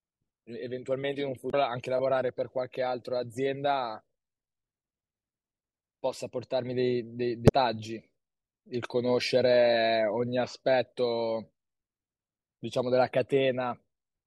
e- eventualmente in un futuro la- anche lavorare per qualche altra azienda possa portarmi dei, dei- dei vantaggi, il conoscere ogni aspetto, diciamo, della catena